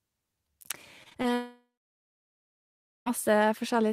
masse forskjellige